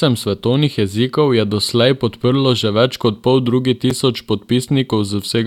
osem svetovnih jezikov, je doslej podprlo že več kot poldrugi tisoč podpisnikov z vsega